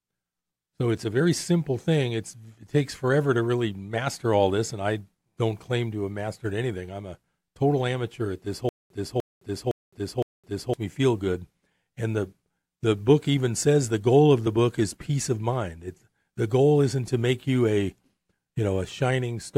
So it's a very simple thing. It's, it takes forever to really master all this, and I don't claim to have mastered anything. I'm a total amateur at this whole me feel good. And the the book even says the goal of the book is peace of mind. It's, the goal isn't to make you a you know a shining